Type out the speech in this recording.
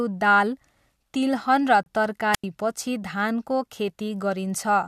दाल, तिलहन र तरकारीपछि धानको खेती गरिन्छ।